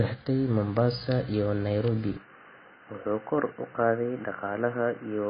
lexdo mombasa iyo nairobi uhuru